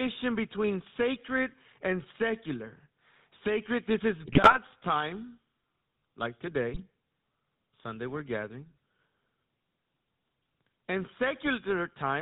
between sacred and secular. Sacred, this is God's time, like today, Sunday we're gathering and secular time,